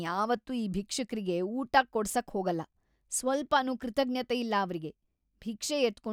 ಇನ್ಯಾವತ್ತೂ‌ ಈ ಭಿಕ್ಷುಕ್ರಿಗೆ ಊಟ ಕೊಡ್ಸಕ್‌ ಹೋಗಲ್ಲ, ಸ್ವಲ್ಪನೂ ಕೃತಜ್ಞತೆ ಇಲ್ಲ ಅವ್ರಿಗೆ, ಭಿಕ್ಷೆ ಎತ್ಕೊಂಡ್